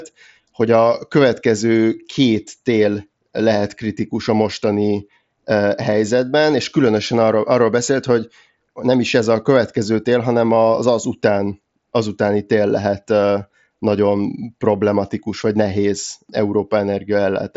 hogy a következő két tél lehet kritikus a mostani helyzetben, és különösen arról, arról beszélt, hogy nem is ez a következő tél, hanem az az után, az utáni tél lehet nagyon problematikus vagy nehéz Európa energiaellátásában